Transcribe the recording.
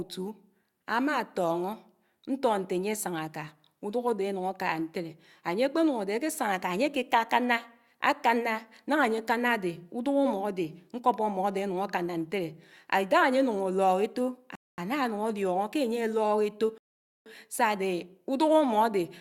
ùtù, ámá tóñó, ntó ñté'áyé ásáñá áká ùdùk ádé ánuñ áká ntéré. Ányékpénuk ádé ákésáñá áká ányé áké kákáná, ákáná, náñá áyé káná ádé, ùdùk ámó ádé, ñkóbó ámódé ánuñ ákáná ntéré, ídáhá ányé ánuñó álók étò, ánánuñ álióñó ké ányé álók étò sádé ùdùk ámó ádé